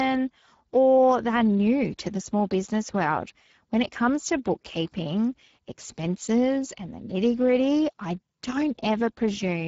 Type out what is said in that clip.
or they're new to the small business world. When it comes to bookkeeping, expenses, and the nitty gritty, I don't ever presume